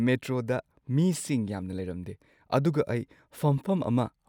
ꯃꯦꯇ꯭ꯔꯣꯗ ꯃꯤꯁꯤꯡ ꯌꯥꯝꯅ ꯂꯩꯔꯝꯗꯦ ꯑꯗꯨꯒ ꯑꯩ ꯐꯝꯐꯝ ꯑꯃ